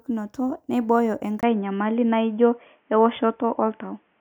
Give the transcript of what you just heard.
esiokinoto nimbooyo enkai nyamali naaijo eoshoto oltau